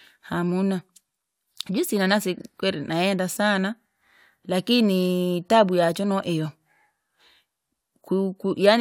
hamuna, juisi ya inanasi kweli nayenda sana, lakini! Tabu yacho noiyo, ku- kuyaani